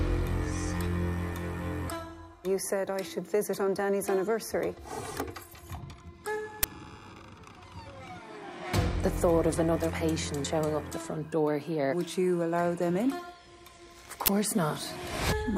You said I should visit on Dani's anniversary. The thought of another patient showing up the front door here. Would you allow them in? Of course not. My